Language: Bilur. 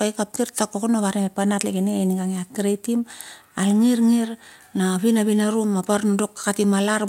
pai ka ap kirta kokono, varei mep antlik ininge, ininga ia krieitim al ngirngir na vinavinarum apa arnondoko kati ma lar